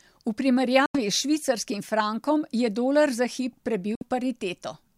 V primerjavi s švicarskim frankom je dolar za hip prebil pariteto.